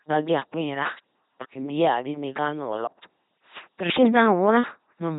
gagi a̱kuíi̱n rá, porque ndiyáa̱ dí nigánúuꞌlo̱ꞌ. Pero xí ndawúu̱n rá,